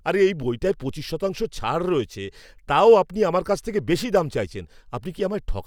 আরে! এই বইটায় পঁচিশ শতাংশ ছাড় রয়েছে, তাও আপনি আমার কাছ থেকে বেশি দাম চাইছেন। আপনি কি আমায়